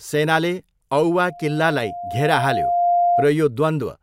सेनाले औवा किल्लालाई घेरा हाल्यो र यो द्वन्द्व